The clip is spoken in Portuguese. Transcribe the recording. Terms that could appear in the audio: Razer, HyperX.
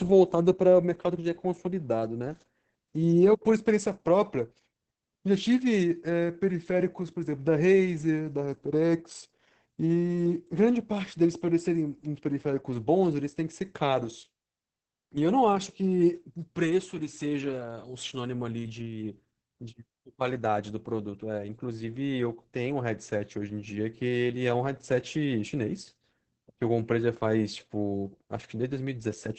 voltado para o mercado que já é consolidado, né? E eu, por experiência própria, já tive eh, periféricos, por exemplo, da Razer, da HyperX, e grande parte deles, para eles serem uns periféricos bons, eles têm que ser caros. E eu não acho que o preço ele seja um sinônimo ali de, de qualidade do produto. É, inclusive, eu tenho um headset hoje em dia que ele é um headset chinês, que eu comprei já faz, tipo, acho que desde 2017